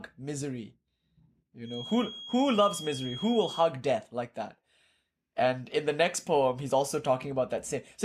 misery? You know, who who loves misery? Who will hug death like that? And in the next poem, he's also talking about that same. So